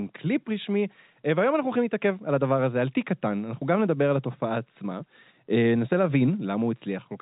עם קליפ רשמי, אה, והיום אנחנו הולכים להתעכב על הדבר הזה, על תיק קטן, אנחנו גם נדבר על התופעה עצמה, אה, ננסה להבין למה הוא הצליח כל